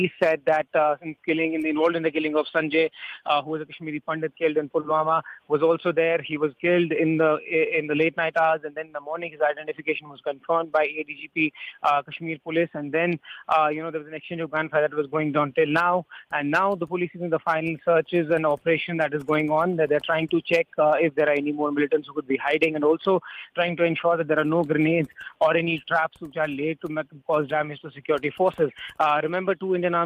said that uh, in killing, in the, involved in the killing of Sanjay, uh, who was a Kashmiri Pandit killed in Pulwama, was also there. He was killed in the in the late night hours, and then in the morning his identification was confirmed by ADGP uh, Kashmir Police, and then uh, you know there was an exchange of gunfire that was going on till now, and now the police is in the final search is an operation that is going on. That they're trying to check uh, if there are any more militants who could be hiding, and also trying to ensure that there are no grenades or any traps which are laid to make, cause damage to security forces. Uh, remember, two Indian